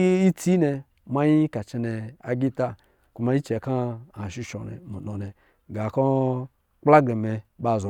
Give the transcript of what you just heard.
aga ots nnɛ manyi kɔ̄ a cɛnɛ agita kuma icɛ ka an shushɔ nnɛ, munɔ nnɛ gā gbla gɛmɛ ba zɔrɔ